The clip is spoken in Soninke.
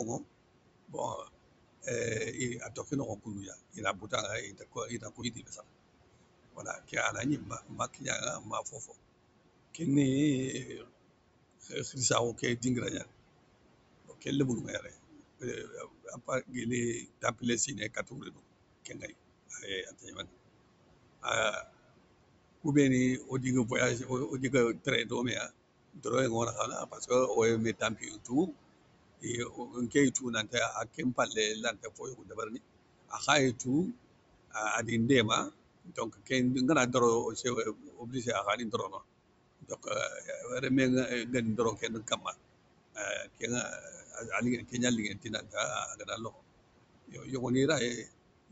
konŋo, bon euuh a tokhi nokhon koundou gna, ina boutanŋa inte ko inta kougnini yime sakh, wala kéya ana gnima ma kignanŋa ma fofo, kéni kheu khirssakhou ké dinguira gna, bo kén lémounou ŋa yéré, euuh apa guili tampilé siné kata wouré dounŋa, kén nŋéy anta gnéméné, ahh kou béni odiga voyagé odiga téré doméya, doroyé nŋo nakhanŋa passkeu oy mé tampiyou ntou, iye nkéy tou nanti a kén mpalé lanta foyogo débérni, akhay tou. a adi ndéma, donc kén ngana doro sé obligé akhani ndorona donc euuh rémé guéni ndoro kén nkama ahh kénŋeuu kéngna linŋéni dinanta ahh agada lokho, yo yogoni ray gnana